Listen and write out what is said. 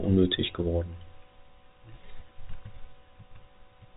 unnötig geworden.